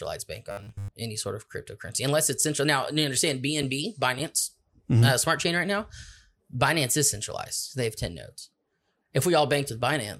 bank on any sort of cryptocurrency unless it's central. Now, you understand BNB, Binance, mm-hmm. uh, smart chain right now. Binance is centralized. They have ten nodes. If we all banked with Binance,